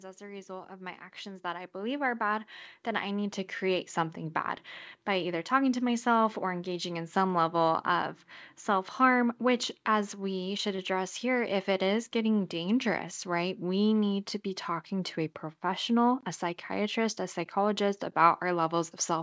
as a result of my actions that I believe are bad, then I need to create something bad by either talking to myself or engaging in some level of self harm, which, as we should address here, if it is getting dangerous, right, we need to be talking to a professional, a psychiatrist, a psychologist about our levels of self